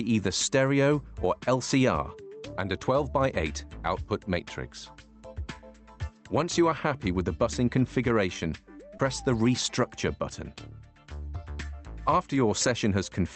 be either stereo or LCR and a 12 by 8 output matrix. Once you are happy with the busing configuration, press the Restructure button. After your session has